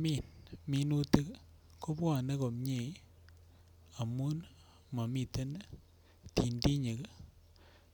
minutik kopwane komye amu mamitetn tinytinyek